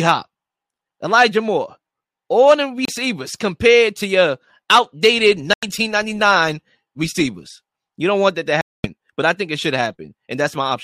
Hop, Elijah Moore, all the receivers compared to your outdated 1999 receivers. You don't want that to happen, but I think it should happen, and that's my option